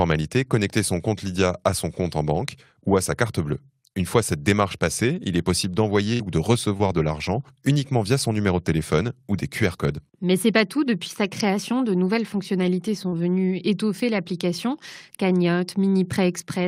formalité, connecter son compte Lydia à son compte en banque ou à sa carte bleue. Une fois cette démarche passée, il est possible d'envoyer ou de recevoir de l'argent uniquement via son numéro de téléphone ou des QR codes. Mais c'est pas tout, depuis sa création, de nouvelles fonctionnalités sont venues étoffer l'application cagnotte, mini prêt express,